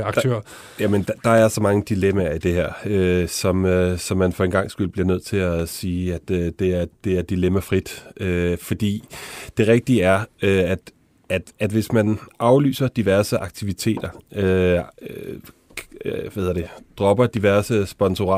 aktører. jamen, der, der er så mange dilemmaer i det her, øh, som, øh, som man for en gang skyld bliver nødt til at sige, at øh, det, er, det er dilemmafrit. Øh, fordi det rigtige er, øh, at at, at hvis man aflyser diverse aktiviteter, øh, øh, øh, hvad hedder det, dropper diverse sponsorater